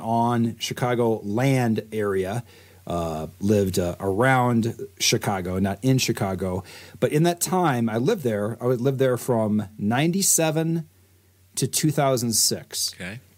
on Chicago land area. Uh, lived uh, around Chicago, not in Chicago. But in that time, I lived there. I lived there from 97 to 2006. Okay.